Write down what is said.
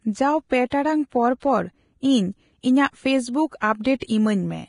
ᱡᱟᱣ ᱯᱮ ᱴᱟᱲᱟᱝ ᱯᱚᱨ ᱯᱚᱨ ᱤᱧ ᱤᱧᱟᱹᱜ ᱯᱷᱮᱥᱵᱩᱠ ᱟᱯᱰᱮᱴ ᱤᱢᱟᱹᱧᱢᱮ